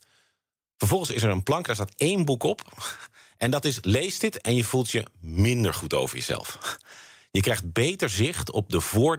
Vervolgens is er een plank, daar staat één boek op. En dat is lees dit en je voelt je minder goed over jezelf. Je krijgt beter zicht op de